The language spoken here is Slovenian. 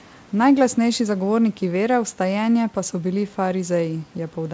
Najglasnejši zagovorniki vere v vstajenje pa so bili farizeji, je